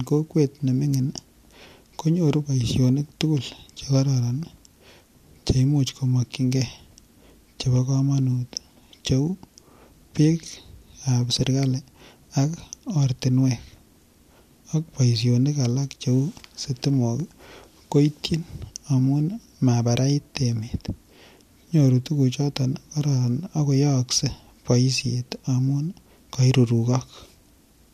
kokwet nemingin konyoru boisionik tugul Che kororon Che Imuch komakyinge Chebo kamanut cheu bekap serkali ak ortinwek ak boisionik alak Cheu sitimok koityin amun mabarait emet nyoru tuguchoto kororon ak koyookse boisiet amun koirurukok